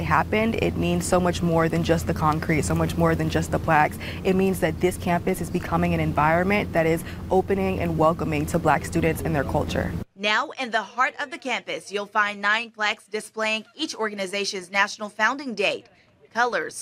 happened, it means so much more than just the concrete, so much more than just the plaques. It means that this campus is becoming an environment that is opening and welcoming to black students and their culture. Now, in the heart of the campus, you'll find nine plaques displaying each organization's national founding date, colors,